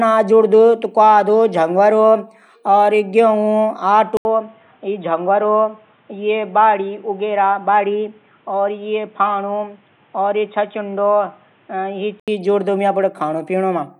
अनाज जुडदू क्वादू झगरू ग्यूं झंगरू बाडी उगैरा फाणू छचंडू ई चीज जुडदू मी अपडू खाणू मा।